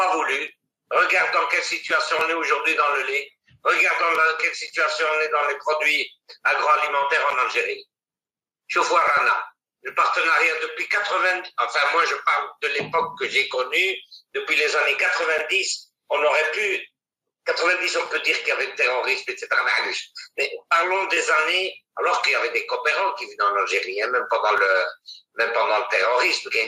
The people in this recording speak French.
pas voulu. Regardons dans quelle situation on est aujourd'hui dans le lait. Regardons dans quelle situation on est dans les produits agroalimentaires en Algérie. Rana. le partenariat depuis 80, enfin moi je parle de l'époque que j'ai connue, depuis les années 90, on aurait pu 90, on peut dire qu'il y avait le terrorisme, etc. Mais parlons des années, alors qu'il y avait des coopérants qui venaient en Algérie, hein, même, pendant le, même pendant le terrorisme, des